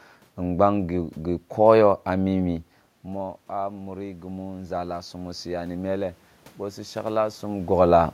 ngbang gi koyo amini mo a mure gimu ngala sum musi yani mele bosi shaglasum gogla